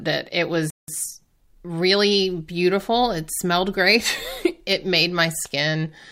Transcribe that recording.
it. It was really beautiful. It smelled great. it made my skin